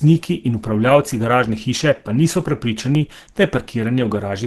Lastniki in upravljavci garažne hiše pa niso prepričani, da je parkiranje v garaži